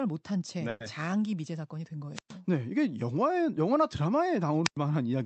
못한 채 네. 장기 미제 사건이 된 거예요. 네, 이게 영화에 영화나 드라마에 나올 만한